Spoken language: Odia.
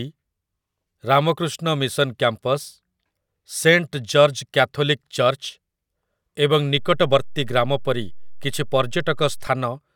Ramakrishna Mission campus, Saint George Catholic church ଏବଂ ନିକଟବର୍ତ୍ତୀ ଗ୍ରାମ ପରି କିଛି ପର୍ଯ୍ୟଟକ ସ୍ଥାନ